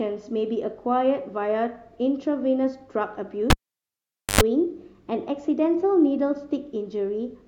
may be acquired via intravenous drug abuse tattooing and accidental needle stick injury